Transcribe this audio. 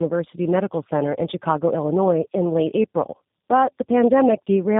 University Medical Center in Chicago, Illinois, in late April. But the pandemic derailed